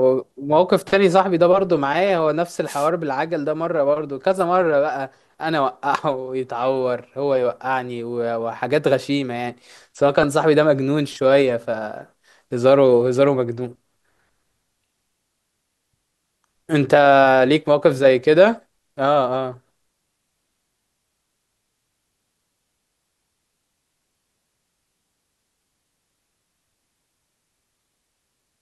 هو موقف تاني صاحبي ده برضو معايا هو نفس الحوار بالعجل ده مرة برضو كذا مرة بقى انا وقعه ويتعور هو يوقعني و- وحاجات غشيمة يعني سواء كان صاحبي ده مجنون شوية ف هزاره هزاره مجنون انت ليك موقف زي كده اه اه